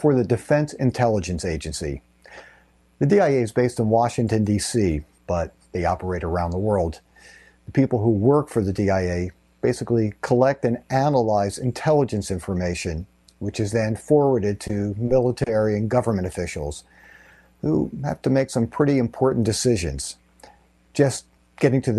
for the Defense Intelligence Agency. The DIA is based in Washington, D.C., but they operate around the world. The people who work for the DIA basically collect and analyze intelligence information, which is then forwarded to military and government officials who have to make some pretty important decisions. Just getting to the